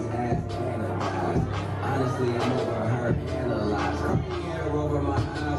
Honestly, I'm over her, analyzed. Her hair over my eyes,